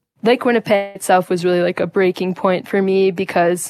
Lake Winnipeg itself was really like a breaking point for me because